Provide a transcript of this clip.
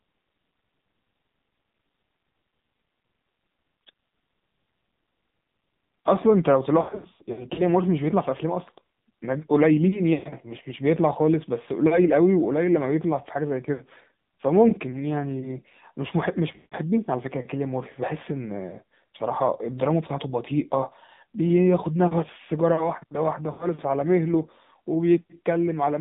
اصلا انت لو تلاحظ يعني كيليان مورفي مش بيطلع في افلام اصلا ناد- قليلين يعني مش مش بيطلع خالص بس قليل قوي وقليل لما بيطلع في حاجه زي كده فممكن يعني مش محب مش محبين على فكرة كيليان مورفي بحس ان بصراحة الدراما بتاعته بطيئة بياخد نفس السيجارة واحدة واحدة خالص على مهله وبيتكلم على